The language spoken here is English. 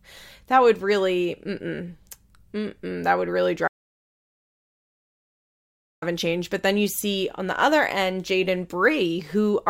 that would really, mm-mm, mm-mm, that would really drive haven't changed, but then you see on the other end Jade and Bree who